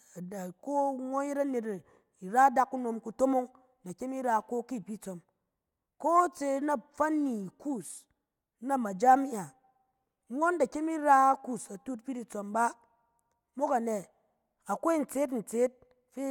a da-ko- ngɔn yet anet ira adakunom kutomong da kyem i ra iko ki i bi tsɔm. Ko i tse na fanni kuus na majamiya, ngɔn da kyem i ra ikuus atut vit tsɔm bà, mok anɛ? Awe ntseet ntseet fi